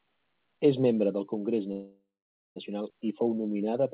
És membre del Congrés Nacional i fou nominada